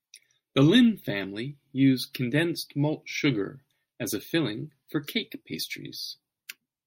The Lin family used condensed malt sugar as a filling for cake pastries.